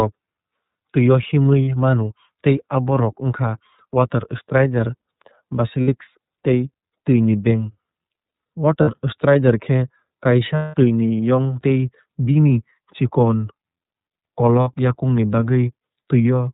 twui o himui mano tei abo rok wngkha water strider basilisk tei twui ni beng. Water strider khe kaisa twui ni yong tei bini chikon kolog yakung ni bagwui twui o